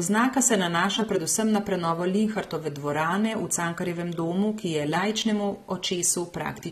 Oznaka se nanaša predvsem na prenovo Linhartove dvorane v Cankarjevem domu, ki je laičnemu očesu praktično